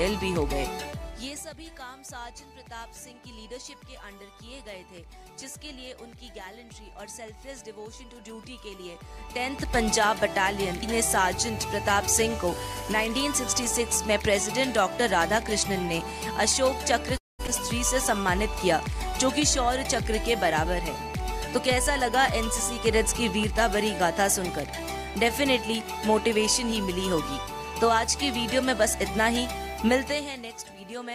भी हो गए ये सभी काम साजन प्रताप सिंह की लीडरशिप के अंडर किए गए थे जिसके लिए उनकी गैलेंट्री और सेल्फलेस डिवोशन टू ड्यूटी के लिए टेंथ पंजाब बटालियन ने साजन प्रताप सिंह को 1966 में प्रेसिडेंट डॉक्टर राधा कृष्णन ने अशोक चक्र क्लास थ्री से सम्मानित किया जो कि शौर्य चक्र के बराबर है तो कैसा लगा एनसीसी कैडेट्स की वीरता भरी गाथा सुनकर डेफिनेटली मोटिवेशन ही मिली होगी तो आज की वीडियो में बस इतना ही मिलते हैं नेक्स्ट वीडियो में